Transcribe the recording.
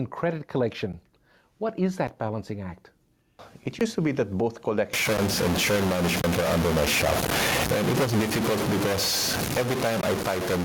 and credit collection. What is that balancing act? It used to be that both collections and churn management were under my shop. And it was difficult because every time I tightened the screw